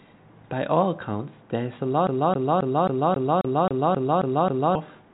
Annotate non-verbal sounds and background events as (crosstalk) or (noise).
by all accounts there is a lot (unintelligible)